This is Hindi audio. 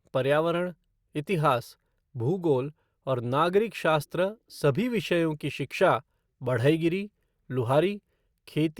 पर्यावरण, इतिहास, भूगोल और नागरिग शास्त्र सभी विषयों की शिक्षा बढ़ईगीरी, लुहारी, खेती,